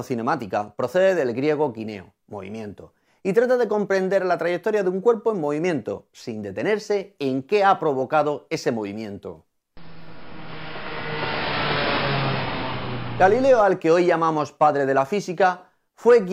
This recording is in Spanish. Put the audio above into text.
cinemática procede del griego kineo, movimiento, y trata de comprender la trayectoria de un cuerpo en movimiento, sin detenerse en qué ha provocado ese movimiento. Galileo, al que hoy llamamos padre de la física, fue